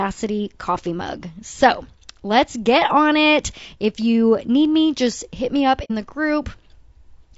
Audacity coffee mug. So let's get on it. If you need me, just hit me up in the group